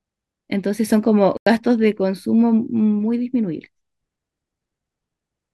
Entonces son como gastos de consumo muy disminuibles.